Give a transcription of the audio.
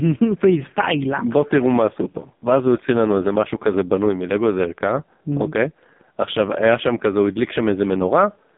פרי סטייל. בוא תראו מה עשו פה. ואז הוא יוציא לנו איזה משהו כזה בנוי מלגו, איזה ערכה, mhm. אוקיי? עכשיו, היה שם כזה, הוא הדליק שם איזה מנורה,